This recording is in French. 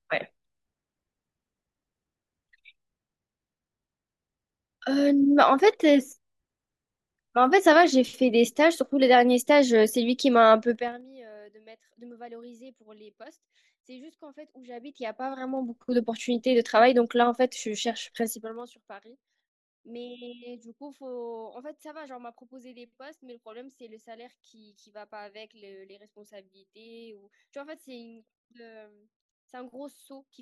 Ouais. Euh, bah, en fait, euh, Bah, En fait, ça va, j'ai fait des stages, surtout les derniers stages, euh, c'est lui qui m'a un peu permis euh, de mettre, de me valoriser pour les postes. C'est juste qu'en fait, où j'habite, il n'y a pas vraiment beaucoup d'opportunités de travail. Donc là, en fait, je cherche principalement sur Paris. Mais du coup, faut... en fait, ça va, genre, on m'a proposé des postes, mais le problème, c'est le salaire qui qui va pas avec le- les responsabilités. Ou... Tu vois, en fait, c'est une... euh, c'est un gros saut qu'il